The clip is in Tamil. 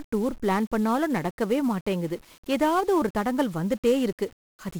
டூர் பிளான் பண்ணாலும் நடக்கவே மாட்டேங்குது ஏதாவது ஒரு தடங்கல் வந்துட்டே இருக்கு அது